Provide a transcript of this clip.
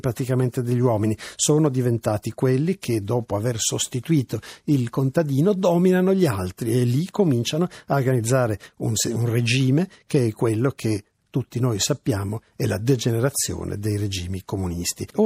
praticamente degli uomini, sono diventati quelli che dopo aver sostituito il contadino dominano gli altri e lì cominciano a organizzare un, un regime che è quello che tutti noi sappiamo è la degenerazione dei regimi comunisti.